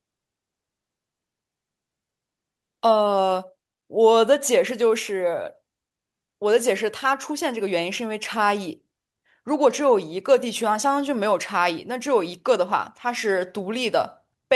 呃，我的解释就是，我的解释，它出现这个原因是因为差异。如果只有一个地区啊，相当于就没有差异。那只有一个的话，它是独立的，